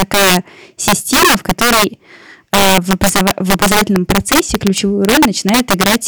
такая система, в которой э, в, образова- в образовательном процессе ключевую роль начинает играть